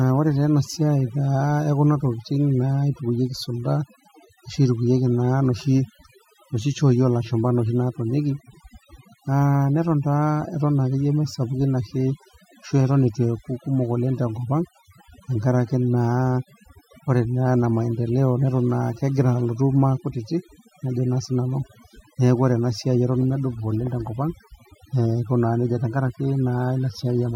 Ore taa ena siai taa ekuna tokitin naitukuekie sunta arashu naitokieki noshi chooi oo lashumba noshinatonieki naton naa mesapukin ashu eitu eku kumok oleng tenkop ang tenkaraki naa ore ena maendeleo neton aa kegira alotu maakutiti neeku ore ena siai keton medupa tenkop ang tenkaraki naa etapeje